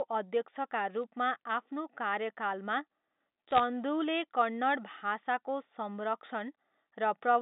अध्यक्षका रूपमा आफ्नो कार्यकालमा, चन्द्रुले कन्नड भाषाको संरक्षण र